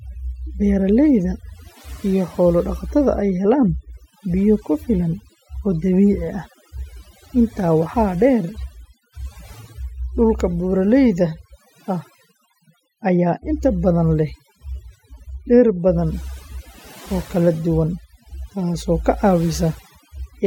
beeraleyda iyo xoolo dhaqatada ay helaan biyo ku filan oo dabiici ah. Intaa waxaa dheer, dhulka buuraleyda ah ayaa inta badan leh dhir badan oo kala duwan, taasoo ka caawisa